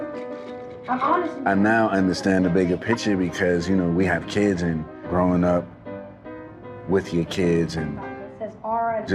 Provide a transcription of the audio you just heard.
understand the bigger picture because, you know, we have kids and growing up with your kids and just